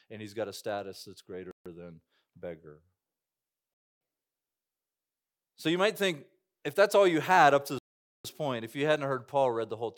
and he's got a status that's greater than beggar. So you might think, if that's all you had up to this point, if you hadn't heard Paul read the whole